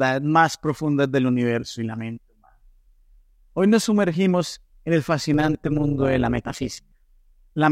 más profundas del universo y la mente humana. Hoy nos sumergimos en el fascinante mundo de la metafísica. La